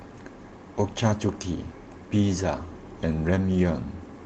Ochazuke Pizza and Ramyeon